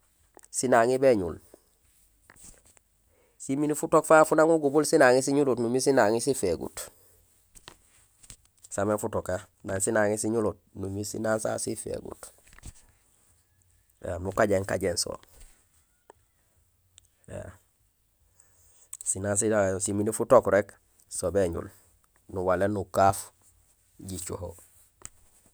sinaŋi béñul. Si minute futook fafu nang ugubul sinaŋi siñulut numiir sinaŋi sifégut. Saamé futook ké, nang sinaŋi numiir nang sinaaŋ sasu sifégut. Ēém nukajéén kajéén so éém sinaaŋ sijak si minute futook rék so béñul, nuwaléén nukaaf jicoho